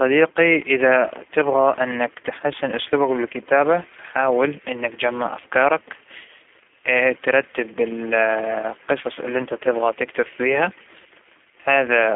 أساليبهم سردهم روايتهم، كل هذا